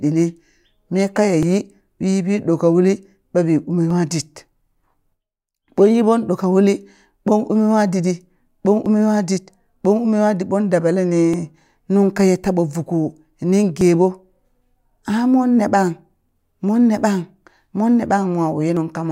ɗili mi kaya yi ɓi yi ɓi ɗoka uli ɓaɓi ume nwa dit ɓon yi ɓon ɗoka uli ɓon u nwa ditɗi ɓon u nwa dit ɓon ume nwa dit ɓon dabaleni nung kaye taɓo vuko nin geɓo a mon ne ɓang mon ne ɓang mon ne ɓang mo wi nunka